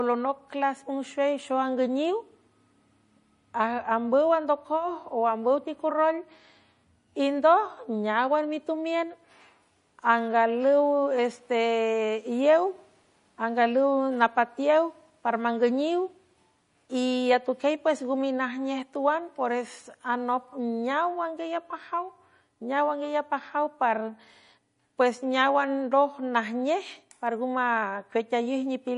olonoc clas unxwey xo angüniw ambüw andocoj o ambüw ticorrol indoj neáwan mitumiün angalüwesteyw angalüw napatiew parmangüniw y atuquiey pues ngu minajnej tuan pres nop neaw anguiay apajaw neaw anguiey apajaw pues neáwanroj najnej par ng macuequayej nipilan.